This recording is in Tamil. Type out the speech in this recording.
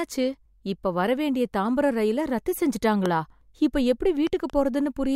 என்னாச்சு, இப்ப வர வேண்டிய தாம்பரம் ரயில ரத்து செஞ்சுட்டாங்களா? இப்ப எப்படி வீட்டுக்குப் போறதுன்னு